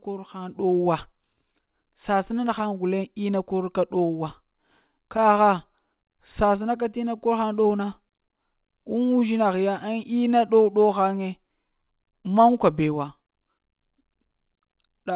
kol haŋ ɗowa, sasəna nahaŋ guleŋ ina kor ka ɗowa kagha, sasəna ka ina kol hay ɗowa na, uzhina ghiya ŋ-ŋ ina kor han ɗowe mankwa bewa,